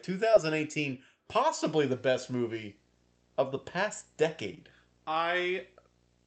2018, possibly the best movie of the past decade. I.